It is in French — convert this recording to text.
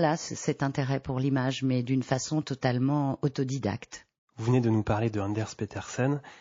là, cet intérêt pour l'image, mais d'une façon totalement autodidacte. Vous venez de nous parler de Anders Petersen.